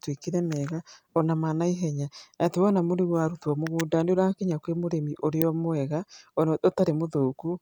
nĩmatuĩkire mega, ona ma naiheya. Atĩ wona mũrigo warutwo mũgũnda nĩ ũrakinya kwĩ mũrĩmi ũrio mwega, oro ũtarĩ mũthũku